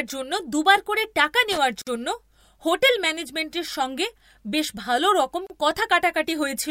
জন্য দু'বার করে টাকা নেওয়ার জন্য হোটেল ম্যানেজমেণ্টের সঙ্গে বেশ ভালোরকম কথা কাটাকাটি হয়েছিল